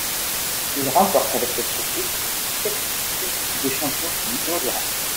Il remporte avec cette équipe sept titres de champion du Honduras.